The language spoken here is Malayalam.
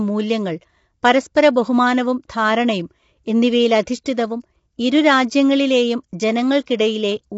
മൂല്യങ്ങള്‍, പരസ്പര ബഹുമാനവും ധാരണയും എന്നിവയിലധിഷ്ടിതവും ഇരുരാജ്യങ്ങളിലേയും ജനങ്ങള്ക്കിടയിലെ